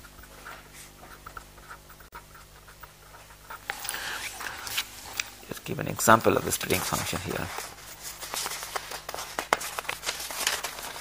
Let's give an example of the spreading function here.